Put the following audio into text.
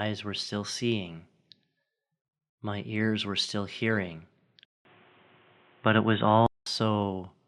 eyes were still seeing, my ears were still hearing but it was all so